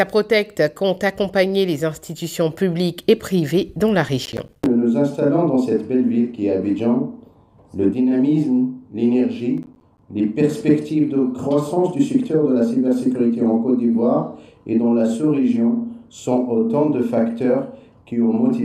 Protect compte accompagner les institutions publiques et privées dans la région. Nous nous installons dans cette belle ville qui est Abidjan. Le dynamisme, l'énergie, les perspectives de croissance du secteur de la cybersécurité en Côte d'Ivoire et dans la sous-région sont autant de facteurs qui ont motivé